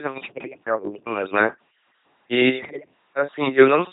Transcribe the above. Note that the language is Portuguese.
especialmente briga de alunos, né? E, assim, eu não sei